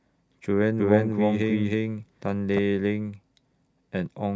Joanna Wong Quee Heng Tan Lee Leng and Ong